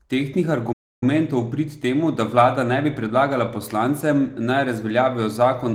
Tehtnih argumentov v prid temu, da vlada ne bi predlagala poslancem, naj razveljavijo zakon